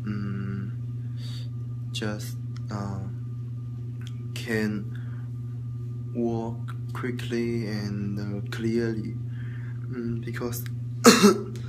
um, just uh, can walk quickly and uh, clearly um, because